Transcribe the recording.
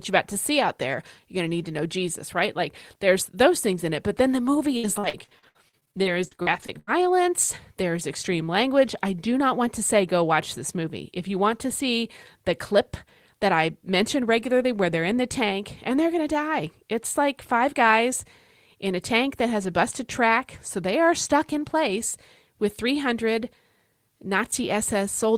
what you're about to see out there, you're gonna need to know Jesus, right? Like there's those things in it. But then the movie is like there is graphic violence, there is extreme language. I do not want to say go watch this movie. If you want to see the clip that I mention regularly where they're in the tank and they're going to die, it's like five guys in a tank that has a busted track, so they are stuck in place with 300 Nazi SS